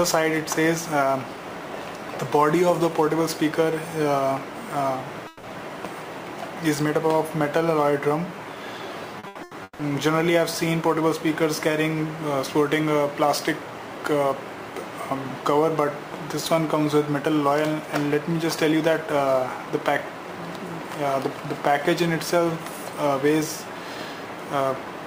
side it says um, the body of the portable speaker uh, is made up of metal alloy drum Mm, generally I've seen portable speakers carrying uh, sporting a plastic uh, um, cover but this one comes with metal loyal and let me just tell you that uh, the pack uh, the, the, package in itself uh, weighs uh,